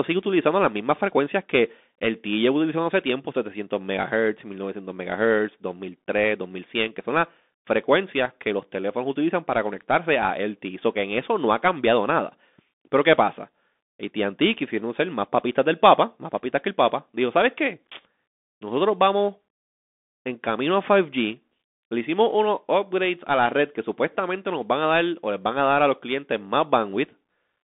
sigue utilizando las mismas frecuencias que el TI lleva utilizando hace tiempo 700 MHz, 1900 MHz, 2003, 2100, que son las frecuencias que los teléfonos utilizan para conectarse a LTE. So que en eso no ha cambiado nada. Pero ¿qué pasa? AT&T quisieron ser más papitas del Papa, más papitas que el Papa. Dijo, ¿sabes qué? Nosotros vamos en camino a 5G. Le hicimos unos upgrades a la red que supuestamente nos van a dar o les van a dar a los clientes más bandwidth.